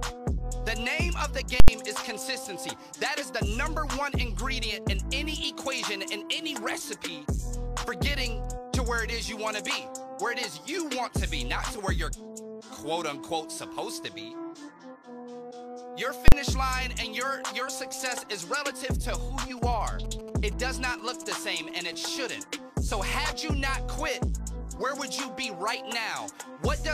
name of the game is consistency. That is the number one ingredient in any equation, in any recipe for getting to where it is you want to be, where it is you want to be, not to where you're quote unquote supposed to be. Your finish line and your, your success is relative to who you are. It does not look the same and it shouldn't. So had you not quit, where would you be right now? What does